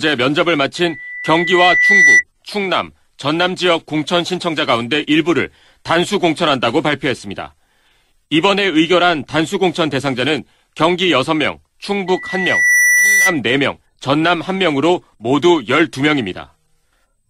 면접을 마친 경기와 충북, 충남, 전남 지역 공천 신청자 가운데 일부를 단수 공천한다고 발표했습니다. 이번에 의결한 단수 공천 대상자는 경기 6명, 충북 1명, 충남 4명, 전남 1명으로 모두 12명입니다.